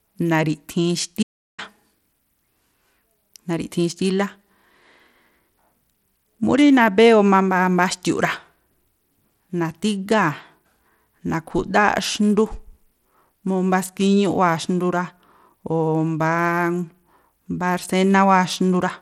na̱ri̱ꞌthi̱in xtílá, na̱ri̱ꞌthi̱in xtílá, mú rí nabéwoo má mbáá mbáxtiu̱ꞌ rá, na̱tígáa̱, na̱khu̱ꞌdááꞌ xndú. Mú mbá skíñúꞌ wáa̱ xndú rá, o̱ mbáá, mbá rséná wáa̱ xndú rá.